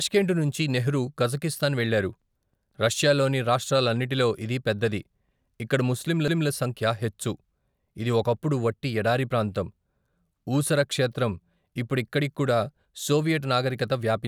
Tashkent నుంచి Nehru Kazakhstan వెళ్ళారు రష్యాలోని, రాష్ట్రాలన్నిటిలో ఇది పెద్దది ఇక్కడ ముస్లింల సంఖ్య హెచ్చు ఇది ఒకప్పుడు వట్టి ఎడారి ప్రాంతం ఊసర క్షేత్రం ఇప్పుడిక్కడికికూడా, సోవియట్ నాగరికత